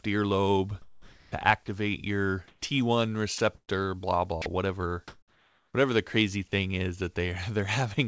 earlobe to activate your T1 receptor, blah blah, whatever whatever the crazy thing is that they they're having